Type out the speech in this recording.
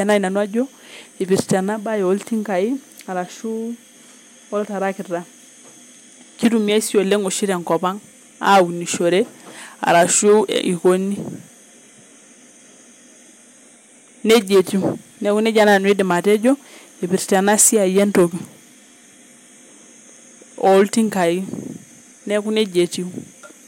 naaji nanu ajo eipirta ena baye oltinkai arashu oltarakita keitumiyai sii oshi oleng tenkop aunishore ashuu eikoni neeku nejia nanu aidim atejo eipirta ena esiai entoki ooltinkai neeku Nejia etiu